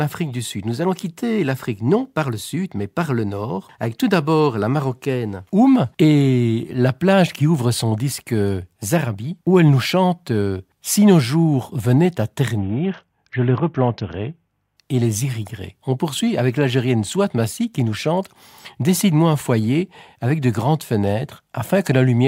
Afrique du Sud. Nous allons quitter l'Afrique non par le sud, mais par le nord, avec tout d'abord la marocaine Oum et la plage qui ouvre son disque Zarabi, où elle nous chante euh, Si nos jours venaient à ternir, je les replanterai et les irriguerai. On poursuit avec l'Algérienne Souat Massi qui nous chante Décide-moi un foyer avec de grandes fenêtres afin que la lumière